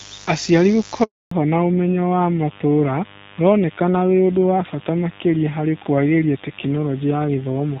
aciari gũkorwo-ho na ũmenyo wa matũra ũronekana wĩ ũndũ wa bata makĩria harĩ kũagĩria Tekinoronjĩ ya Gĩthomo.